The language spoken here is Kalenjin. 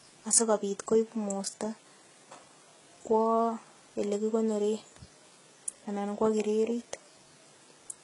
asikobit koib musto kwo ele kigonoren anan kwo kirerit.